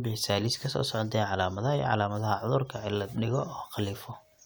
bixisaa liiska soo socda ee calaamadaha iyo calaamadaha cudurka cilaad digo oo khalifo.